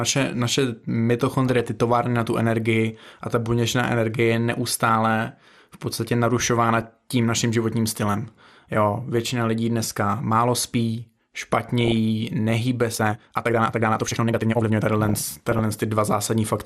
naše, naše mitochondrie, ty továrny na tu energii a ta buněčná energie je neustále v podstatě narušována tím naším životním stylem. Jo, většina lidí dneska málo spí, špatně jí, nehýbe se a tak dále a tak dále a to všechno negativně ovlivňuje tady ty dva zásadní faktory